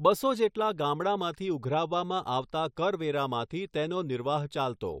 બસો જેટલા ગામડાંમાંથી ઉઘરાવવામાં આવતાં કરવેરામાંથી તેનો નિર્વાહ ચાલતો.